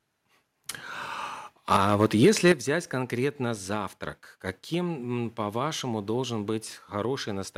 А вот если взять конкретно завтрак, каким, по-вашему, должен быть хороший